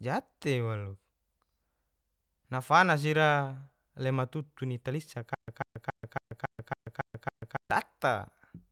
jattei walu nafas ira le matutu ni talisa kaisa rata